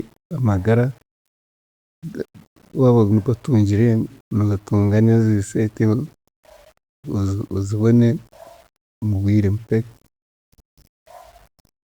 amagara ga- waaba nigo otungire, noogatunga n'ezo seete ozi- ozibone omu bwire